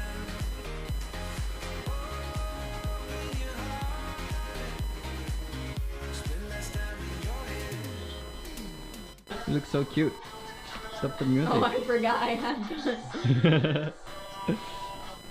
You look so cute. Stop the music. Oh, I forgot I had this.